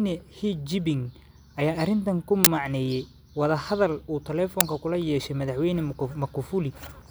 Xi-Jiping ayaa arrintan ku macneeyay wada hadal uu taleefoon kula yeeshay Madaxweyne Magufuli